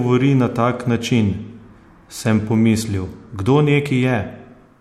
govori na tak način, sem pomislil, kdo neki je?